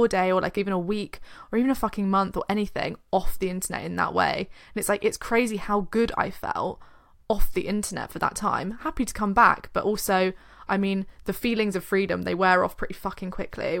day or like even a week or even a fucking month or anything off the internet in that way. And it's like, it's crazy how good I felt off the internet for that time. Happy to come back, but also, I mean, the feelings of freedom, they wear off pretty fucking quickly